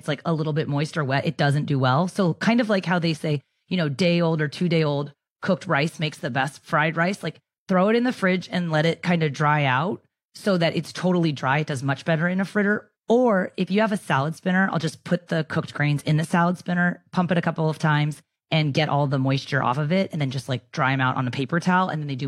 like a little bit moist or wet, it doesn't do well. So kind of like how they say, you know, day old or two day old cooked rice makes the best fried rice. Like throw it in the fridge and let it kind of dry out so that it's totally dry. It does much better in a fritter. Or if you have a salad spinner, I'll just put the cooked grains in the salad spinner, pump it a couple of times, and get all the moisture off of it, and then just like dry them out on a paper towel. And then they do